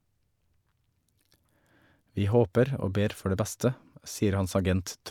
- Vi håper og ber for det beste, sier hans agent